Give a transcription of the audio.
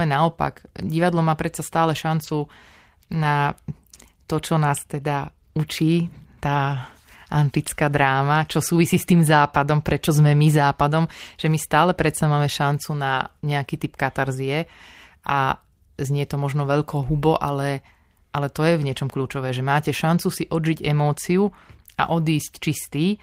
naopak, divadlo má predsa stále šancu na to, čo nás teda učí tá antická dráma, čo súvisí s tým západom, prečo sme my západom, že my stále predsa máme šancu na nejaký typ katarzie a znie to možno veľko hubo, ale, ale to je v niečom kľúčové, že máte šancu si odžiť emóciu a odísť čistý,